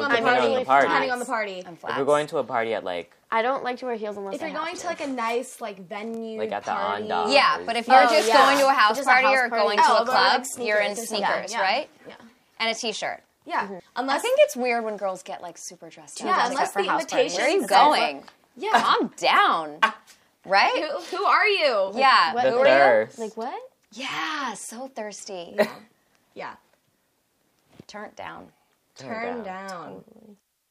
depending on, the party. Depending on the party. If we're going to a party at like, I don't like to wear heels unless If you're have going to like a nice like venue, Like at the party, on-dog. yeah, but if you're Oh, just yeah. going to a house a party or going to oh, a club, like you're in sneakers Yeah, right? yeah, And a t-shirt. yeah. Mm-hmm. I Unless think it's weird when girls get like super dressed up. yeah, unless the for house parties. invitation. Where are you going? Yeah, calm down. Right? who are you? Yeah. the Who are you? thirst. Like what? Yeah, so thirsty yeah. Turn down. Turn, down. down. Totally.